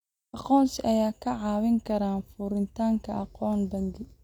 Aqoonsiga ayaa kaa caawin kara furitaanka akoon bangi.